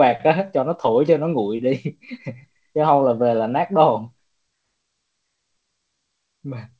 quạt á cho nó thổi cho nó nguội đi chứ không là về là nát đồ